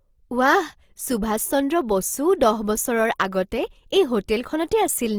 ৱাহ! সুভাষ চন্দ্ৰ বসুও দহ বছৰৰ আগতে এই হোটেলখনতে আছিল